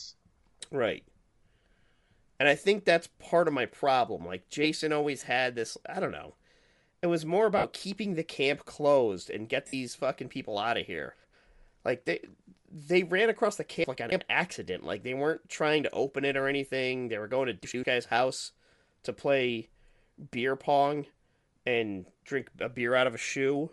right? And I think that's part of my problem. Like Jason always had this, I don't know it was more about keeping the camp closed and get these fucking people out of here. Like they they ran across the camp like on accident. Like they weren't trying to open it or anything. They were going to douche guy's house to play beer pong and drink a beer out of a shoe.